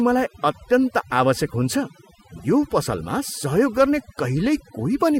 मलाई अत्यन्त आवश्यक हुन्छ यो पसलमा सहयोग गर्ने कहिल्यै कोही पनि